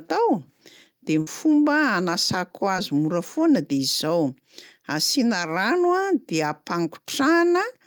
tao de ny fomba hanasako azy mora foana de izao: asiana rano a de ampangotrahana